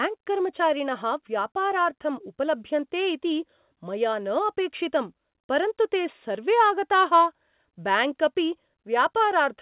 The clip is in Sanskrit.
ब्याङ्क्कर्मचारिणः व्यापारार्थम् उपलभ्यन्ते इति मया न अपेक्षितं, परन्तु ते सर्वे आगताः, ब्याङ्क् अपि व्यापारार्थम्